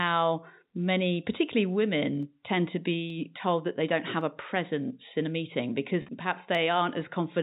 how many, particularly women, tend to be told that they don't have a presence in a meeting because perhaps they aren't as confident